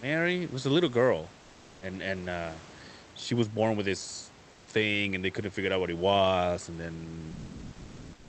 Mary. It was a little girl, and and uh, she was born with this thing, and they couldn't figure out what he was, and then